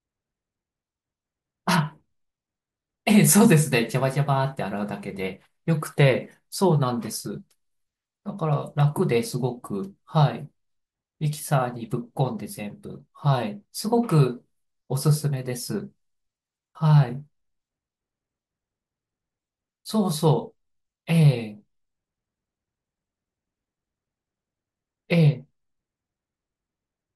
あええ、そうですね。ジャバジャバーって洗うだけでよくて、そうなんです。だから楽ですごく、はい。ミキサーにぶっこんで全部、はい。すごくおすすめです。はい。そうそう。ええ、ええ、